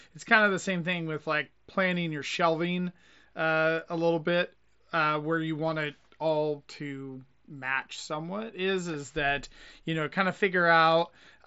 It's kind of the same thing with like planning your shelving uh, a little bit uh, where you want it all to match somewhat is is that you know kind of figure out